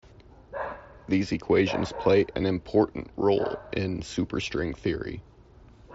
These equations play an important role in superstring theory.